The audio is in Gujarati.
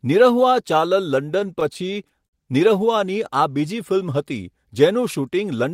નિરહુઆ ચાલલ લંડન પછી નિરહુઆની આ બીજી ફિલ્મ હતી જેનું શૂટિંગ